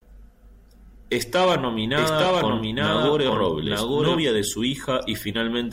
Estaba nominada con Nagore Robles, novia de su hija, y finalmente